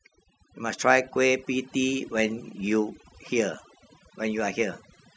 you must try Kueh Pie Tee when you here when you are here